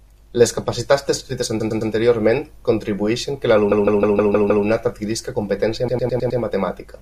Les capacitats descrites anteriorment contribuïxen que l'alumnat adquirisca competència matemàtica.